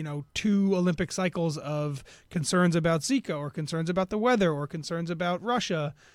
know, two Olympic cycles of concerns about Zika or concerns about the weather or concerns about Russia,